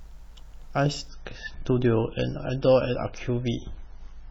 Istudio Adore and Acuvue